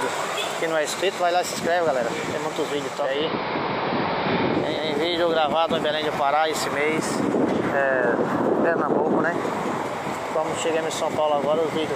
Quem não é inscrito, vai lá e se inscreve, galera. Tem muitos vídeos top aí. Tem vídeo gravado em Belém do Pará esse mês, é, Pernambuco, né? Como chegamos em São Paulo agora, o vídeo